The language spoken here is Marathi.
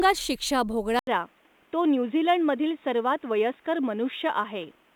शिक्षा भोगणारा तो न्यूझीलंडमधील सर्वात वयस्कर मनुष्य आहे.